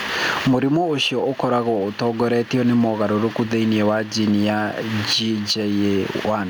Mũrimũ ũcio ũkoragwo ũtongoretio nĩ mogarũrũku thĩinĩ wa jini ya GJA1.